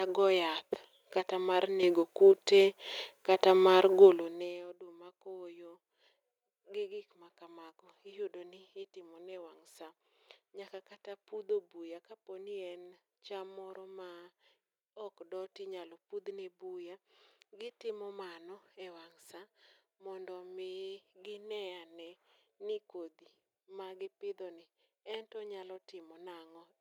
go yath kata mana mar nego kute kata mana mar golo ne oduma koyo gi gik makamago, iyudo ni itmo ne ewang saa nyaka kata pudho buya ,kaponi en chamo moro ma ok do ti nyalo pudh ne buya ,gitimo mano e wang' saa mondo mi gine ane ni kodhi ma gi pidho ni ento onyalo timo nang'o